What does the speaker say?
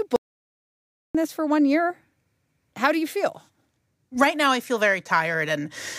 this for one year? How do you feel? Right now, I feel very tired and